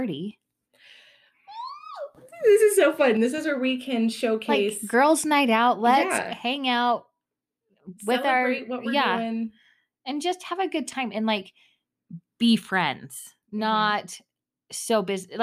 party this is so fun. This is where we can showcase like girls' night out. Let's yeah. hang out with Celebrate our yeah, doing. and just have a good time and like be friends, mm-hmm. not mm-hmm. so busy.